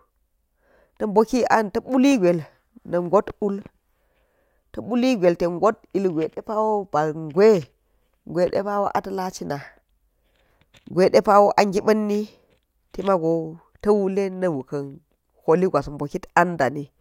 ta̱ boki an ta̱ pullu gwai na̱ got wul, ta puli gwailten got ilgwai depa̱wo be gw, gwaiɗe pa̱wo a tala cina, gwaɗe pawo a gibba̱nni, timago ta wulte nukanni koli gwas bokit an dani,